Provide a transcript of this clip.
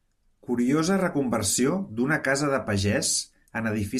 Curiosa reconversió d'una casa de pagès en edifici